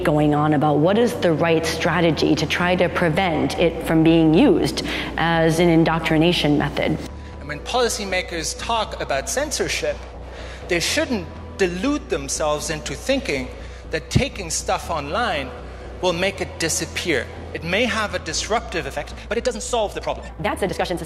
going on about what is the right strategy to try to prevent it from being used as an indoctrination method. And when policymakers talk about censorship, they shouldn't delude themselves into thinking that taking stuff online will make it disappear. It may have a disruptive effect, but it doesn't solve the problem. That's a discussion